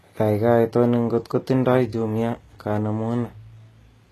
Kaikai itoni ngot kotindoi Jumia kanemunet